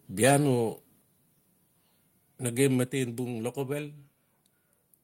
Bia no nagem matenbung loxobel